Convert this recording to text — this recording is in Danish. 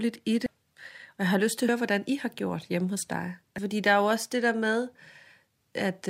i det. Og jeg har lyst til at høre, hvordan I har gjort hjemme hos dig. Altså, fordi der er jo også det der med, at